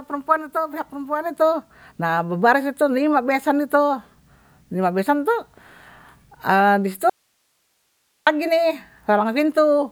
perempuan itu, pihak perempuan itu. Nah, berbaris itu, lima besan itu. lima besan tu. Di situ lagi nih. palang pintu